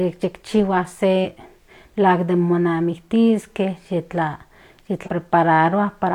yiktihihuas se de akin monamiktiske yitlaprepararua para